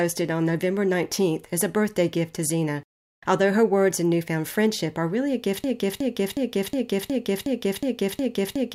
posted on November 19th as a birthday gift to Zeena, although her words and newfound friendship are really a gift